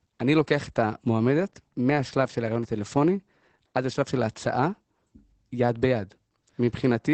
אני לוקח את המועמדת מהשלב של הרעיון הטלפוני עד השלב של ההצעה, יד ביד. מבחינתי.